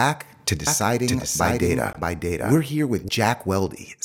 back to Deciding by Data. We're here with Jack Weldy,